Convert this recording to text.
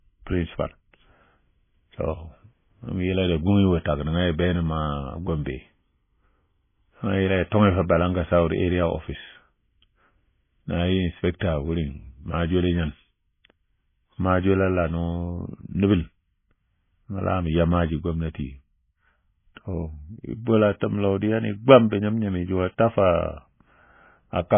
principal. To nəngɔ ja yəla ja gungi wo tak nəngɔ ja, be nən mə a gombe nəngɔ ja yəla ja tʊngi fa galanga south area office na yi inspecta a wurin maa joulo nyin, maa joulo a la nɔ nəbəl nəngɔ la mə ya maaji gwamnati. To bolatəm lɔdiyani gwam bə nyim nyimi juwa ta fou a